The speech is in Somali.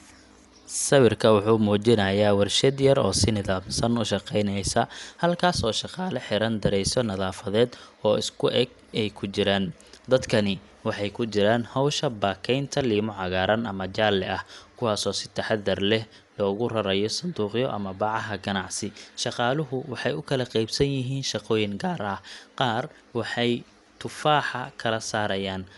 Sawirka wuxuu muujinayaa warshad yar oo si nidaamsan u shaqeyneysa, halkaas oo shaqaale xiran dareesyo nadaafadeed oo isku eg ay ku jiraan. Dadkani waxay ku jiraan hawsha baakaynta liimo cagaaran ama jaalle ah, kuwaasoo si taxaddar leh loogu rarayo sanduuqyo ama bacaha ganacsi. Shaqaaluhu waxay u kala qaybsan yihiin shaqooyin gaar ah: qaar waxay tufaaxa kala saarayaan,